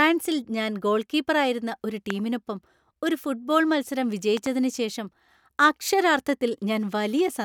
ഫ്രാൻസിൽ ഞാൻ ഗോൾകീപ്പറായിരുന്ന ഒരു ടീമിനൊപ്പം ഒരു ഫുട്ബോൾ മത്സരം വിജയിച്ചതിന് ശേഷം അക്ഷരാർത്ഥത്തിൽ ഞാൻ വലിയ